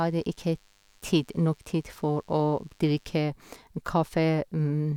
hadde ikke tid nok tid for å drikke kaffe,